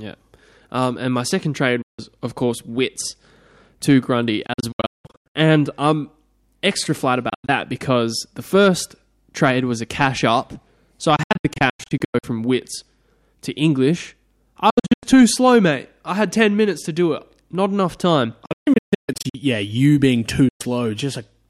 Yeah. Um, and my second trade was, of course, Witts to Grundy as well. And I'm extra flat about that because the first trade was a cash up. So I had the cash to go from Witts to English. I was just too slow, mate. I had 10 minutes to do it. Not enough time. I don't even think it's yeah, you being too slow, just a